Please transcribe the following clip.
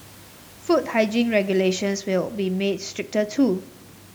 food hygiene regulations will be made stricter too